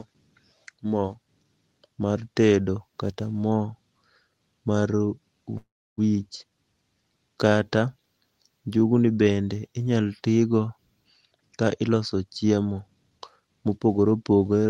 moo mar tedo kata moo mar wich kata njuguni bende inyaltigo ka iloso chiemo mopogore opogore